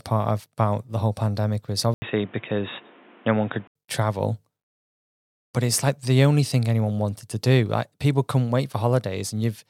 part of, about the whole pandemic was obviously because no one could travel. But it's like the only thing anyone wanted to do. Like people couldn't wait for holidays and you've